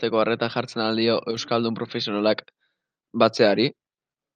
besteko arreta jartzen al dio euskaldun profesionalak batzeari?